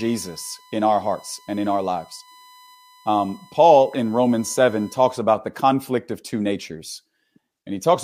Jesus in our hearts and in our lives. Um, Paul in Romans 7 talks about the conflict of two natures, and he talks